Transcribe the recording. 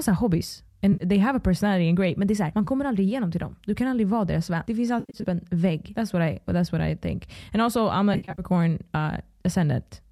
så här hobbies. And they have a personality and great. Men det är så man kommer aldrig igenom till dem. Du kan aldrig vara deras vän. Det finns alltid typ en vägg. That's what I, that's what I think. And also I'm a Capricorn uh, ascendant.